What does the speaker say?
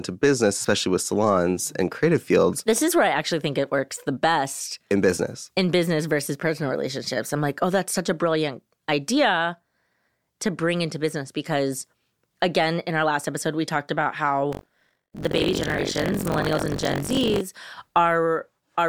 into business, especially with salons and creative fields. This is where I actually think it works the best in business. In business versus personal relationships. I'm like, oh, that's such a brilliant idea to bring into business because, again, in our last episode, we talked about how the baby generations, millennials and Gen Zs, are are